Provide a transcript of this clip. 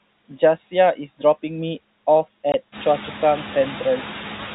Jasiah is dropping me off at Choa Chu Kang Central